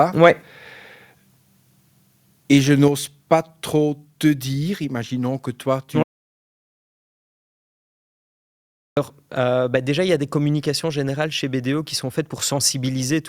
ouais. et je n'ose pas trop te dire, imaginons que toi, tu alors, euh, bah, déjà, il y a des communications générales chez BDO qui sont faites pour sensibiliser tous